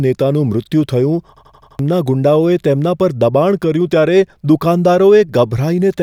નેતાનું મૃત્યુ થયું તેમના ગુંડાઓએ તેમના પર દબાણ કર્યું ત્યારે દુકાનદારોએ ગભરાઈને